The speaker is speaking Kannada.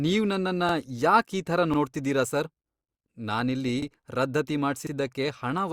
ನೀವ್ ನನ್ನನ್ನ ಯಾಕ್ ಈ ಥರ ನೋಡ್ತಿದೀರ ಸರ್? ನಾನಿಲ್ಲಿ ರದ್ದತಿ ಮಾಡ್ಸಿದ್ದಕ್ಕೆ ಹಣ